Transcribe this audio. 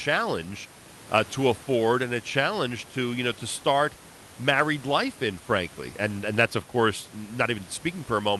challenge uh, to afford and a challenge to you know to start married life in, frankly. And and that's of course not even speaking for a moment